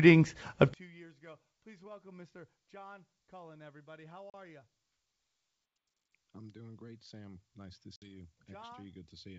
shootings of two years ago. Please welcome Mr. John Cullen, everybody. How are you? I'm doing great, Sam. Nice to see you. John, XG, good to see you.